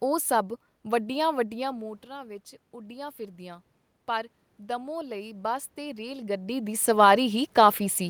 ਉਹ ਸਭ ਵੱਡੀਆਂ-ਵੱਡੀਆਂ ਮੋਟਰਾਂ ਵਿਚ ਉਡਦੀਆਂ-ਫਿਰਦੀਆਂ, ਪਰ ਦੱਮੋ ਲਈ ਬੱਸ ਤੇ ਰੇਲ-ਗੱਡੀ ਦੀ ਸਵਾਰੀ ਹੀ ਕਾਫੀ ਸੀ.